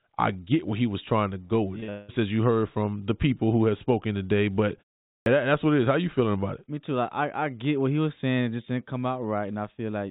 I get what he was trying to go with. Yeah. as you heard from the people who have spoken today, but yeah, that, that's what it is. How you feeling about it? Me too. Like, I I get what he was saying. It just didn't come out right, and I feel like